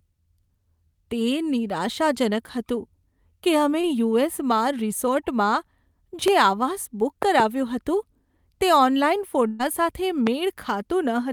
તે નિરાશાજનક હતું કે અમે યુ.એસ.માં રિસોર્ટમાં જે આવાસ બુક કરાવ્યું હતું, તે ઓનલાઈન ફોટા સાથે મેળ ખાતું ન